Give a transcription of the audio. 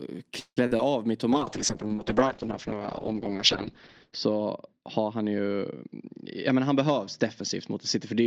klädde av Mitoma till exempel, man mötte Brighton här för några omgångar sedan. Så har han ju, ja men han behövs defensivt mot City för det är